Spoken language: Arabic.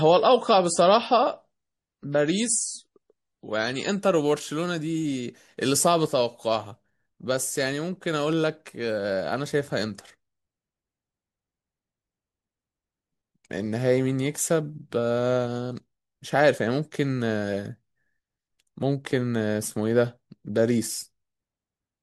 هو الاوقع بصراحة باريس ويعني انتر وبرشلونة دي اللي صعب توقعها بس يعني ممكن اقول لك آه، انا شايفها انتر النهائي مين يكسب آه، مش عارف يعني ممكن آه، ممكن آه، اسمه ايه ده باريس